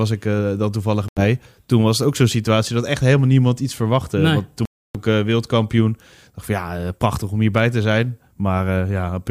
was ik dan toevallig bij. Toen was het ook zo'n situatie dat echt helemaal niemand iets verwachtte. Want toen ook wereldkampioen. Dacht van, ja, prachtig om hierbij te zijn. Maar ja, een